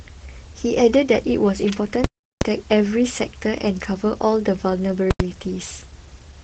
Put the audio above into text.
he added that it was important protect every sector and cover all the vulnerabilities